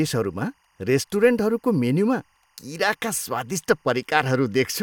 देशहरूमा रेस्टुरेन्टहरूको मेनुमा किराका स्वादिष्ट परिकारहरू देख्छु,